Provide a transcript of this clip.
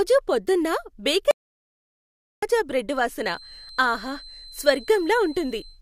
రోజూ పొద్దున్న బేకరీ తాజా బ్రెడ్డు వాసన ఆహా! స్వర్గంలా ఉంటుంది.